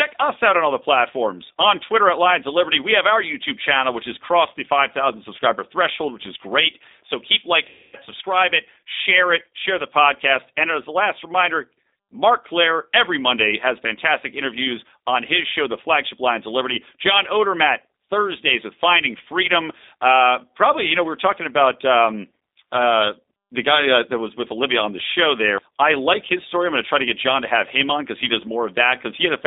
Check us out on all the platforms. On Twitter at Lions of Liberty, we have our YouTube channel, which has crossed the 5,000 subscriber threshold, which is great. So keep liking that, subscribe it, share it, share the podcast. And as a last reminder, Marc Clair every Monday has fantastic interviews on his show, The Flagship Lions of Liberty. John Odermatt Thursdays with Finding Freedom. Uh, probably, you know, we were talking about um, uh, the guy uh, that was with Olivia on the show there. I like his story. I'm going to try to get John to have him on because he does more of that because he had a